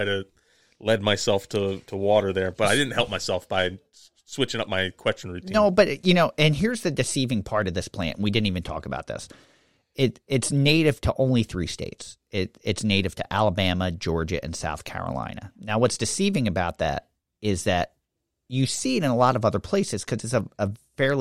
have led myself to to water there, but I didn't help myself by switching up my question routine. No, but you know, and here's the deceiving part of this plant. We didn't even talk about this. It it's native to only three states. It it's native to Alabama, Georgia, and South Carolina. Now, what's deceiving about that is that you see it in a lot of other places because it's a, a fairly